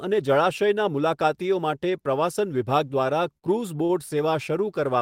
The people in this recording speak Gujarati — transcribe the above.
અને જળાશયના મુલાકાતીઓ માટે પ્રવાસન વિભાગ દ્વારા ક્રુઝ બોટ સેવા શરૂ કરવામાં